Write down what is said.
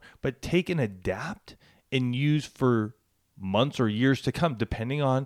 but take and adapt and use for months or years to come, depending on